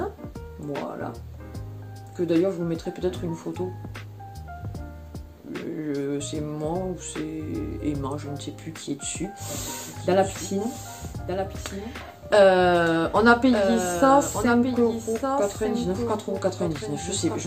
Voilà. Que d'ailleurs, je vous mettrai peut-être une photo. Euh, c'est moi ou c'est Emma, je ne sais plus qui est dessus. Dans la piscine. Euh, on a payé ça 5,99€, 4,99€, je, sais, je